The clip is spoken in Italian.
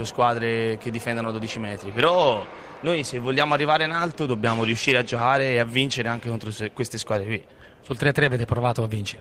squadre che difendono a 12 metri, però noi se vogliamo arrivare in alto dobbiamo riuscire a giocare e a vincere anche contro queste squadre qui. Sul 3-3 avete provato a vincere?